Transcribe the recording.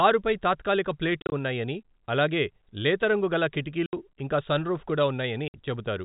కారుపై తాత్కాలిక ప్లేట్లు ఉన్నాయని, అలాగే, లేతరంగు గల కిటికీలు ఇంకా సన్రూఫ్ కూడా ఉన్నాయని చెబుతారు.